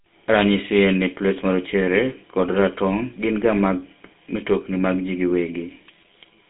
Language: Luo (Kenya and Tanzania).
mufwano en ni plets marochere kod ratong' gin ga mag mitokni mag jii ma kawaida.